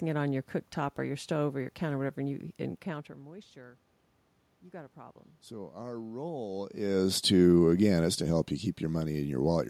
it on your cooktop or your stove or your counter, whatever, and you encounter moisture, you got a problem. So our role is to again is to help you keep your money in your wallet, your